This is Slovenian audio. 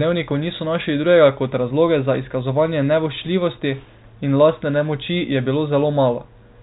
dnevniku niso našli drugega kot razloge za izkazovanje nevoščljivosti in lastne nemoči, je bilo zelo malo.